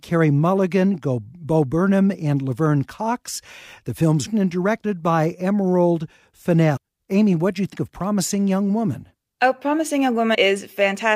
Carey Mulligan, Bo Burnham, and Laverne Cox. The film's written and directed by Emerald Fennell. Amy, what do you think of Promising Young Woman? Oh, Promising Young Woman is fantastic.